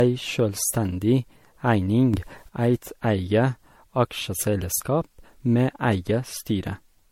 ei sjølvstendig eining, eit eige aksjeselskap med eige styre.